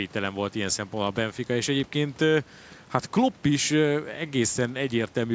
esélytelen volt ilyen szempontból a Benfica, és egyébként hát Klopp is egészen egyértelművé